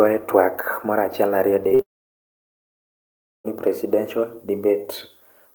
goye tuak moro achiuel ariyo ni presidential debate,